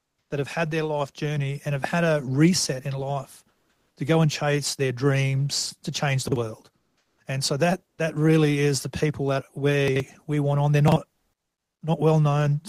that have had their life journey and have had a reset in life to go and chase their dreams to change the world. And so that that really is the people that where we want on. They're not not well known.